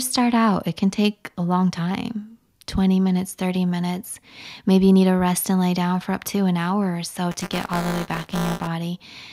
start out, it can take a long time 20 minutes, 30 minutes. Maybe you need to rest and lay down for up to an hour or so to get all the way back in your body